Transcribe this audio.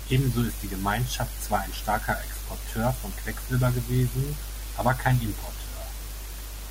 Ebenso ist die Gemeinschaft zwar ein starker Exporteur von Quecksilber gewesen, aber kein Importeur.